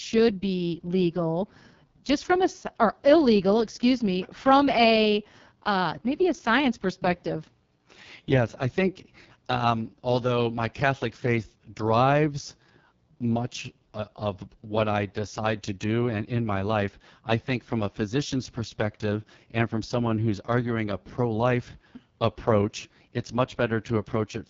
should be legal, just from a or illegal, excuse me, from a uh, maybe a science perspective. Yes, I think um, although my Catholic faith drives much uh, of what I decide to do and in my life. I think from a physician's perspective and from someone who's arguing a pro life approach, it's much better to approach it